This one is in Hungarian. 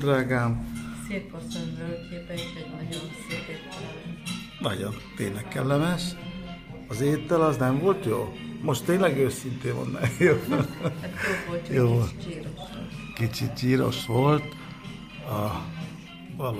drágám? Szép a szendőképe, és egy nagyon szép étterem. Nagyon, tényleg kellemes. Az étel az nem volt jó? Most tényleg őszintén mondnál. Jó. volt, Jó. Kicsit csíros. Kicsit csíros volt. A,